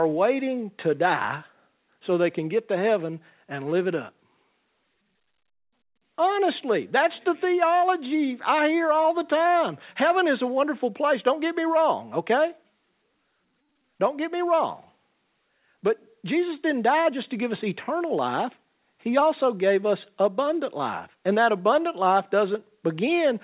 waiting to die so they can get to heaven and live it up. Honestly, that's the theology I hear all the time. Heaven is a wonderful place. Don't get me wrong, okay? Don't get me wrong. But Jesus didn't die just to give us eternal life, He also gave us abundant life. And that abundant life doesn't begin